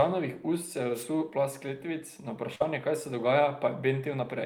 Žanovih ust se je usul plaz kletvic, na vprašanje, kaj se dogaja, pa je bentil naprej.